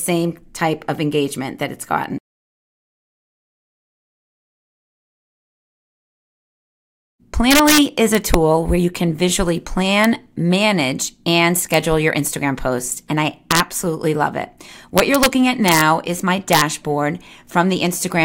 same type of engagement that it's gotten. Planoly is a tool where you can visually plan, manage, and schedule your Instagram posts, and I absolutely love it. What you're looking at now is my dashboard from the Instagram